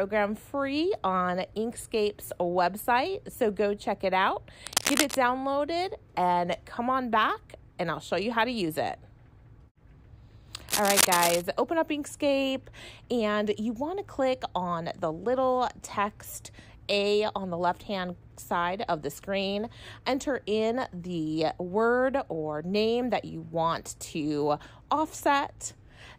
program free on Inkscape's website, so go check it out, get it downloaded, and come on back and I'll show you how to use it. All right, guys, open up Inkscape and you want to click on the little text A on the left hand side of the screen. Enter in the word or name that you want to offset.